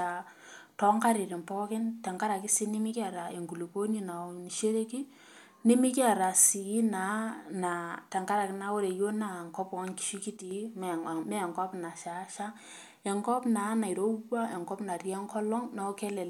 tonkatitin pookin, tenkaraki si nimikiata enkulukuoni naunishoreki, nimikiata si naa ina, tenkaraki na ore yiok naa enkop onkishu kitii, menkop nashaasha, enkop naa nairowua, enkop natii enkolong, neku kelelek